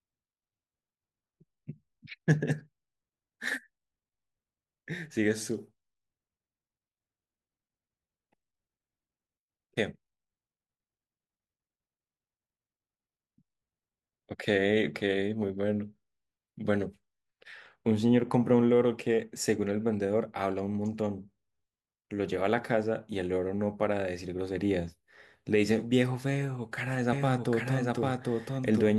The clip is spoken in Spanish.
Sigues tú. Bien. Ok, ok, muy bueno. Bueno, un señor compra un loro que, según el vendedor, habla un montón. lo lleva a la casa y el loro no para de decir groserías. Le dice, viejo feo, cara de zapato, tonto. El dueño